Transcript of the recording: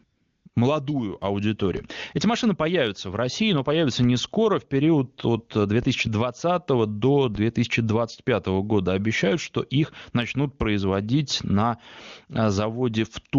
молодую аудиторию. Эти машины появятся в России, но появятся не скоро, в период от 2020 до 2025 года. Обещают, что их начнут производить на э, заводе в